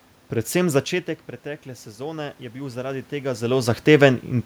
Predvsem začetek pretekle sezone je bil zaradi tega zelo zahteven in